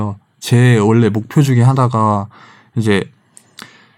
제 원래 목표 중에 하나가 이제